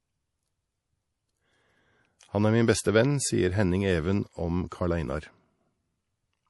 - Han er min beste venn, sier Henning-Even om Karl-Einar.